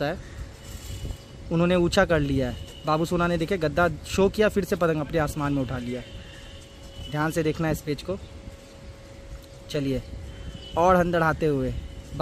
है उन्होंने ऊँचा कर लिया है बाबू सोना ने देखे गद्दा शो किया फिर से पतंग अपने आसमान में उठा लिया ध्यान से देखना है इस पेज को चलिए और अंदर दढ़ाते हुए